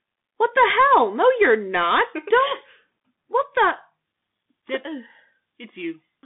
"What the hell? No, you're not. Don't." What the? It's you.